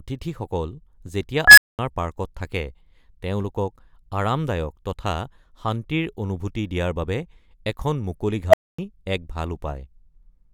অতিথিসকল যেতিয়া অপোনাৰ পাৰ্কত থাকে, তেওঁলোকক আৰামদায়ক তথা শান্তিৰ অনুভূতি দিয়াৰ বাবে এখন মুকলি এক ভাল উপায়।